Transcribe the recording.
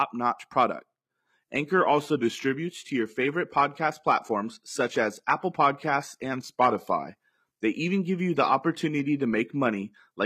notch product. Anchor also distributes to your favorite podcast platforms such as Apple Podcasts and Spotify. They even give you the opportunity to make money like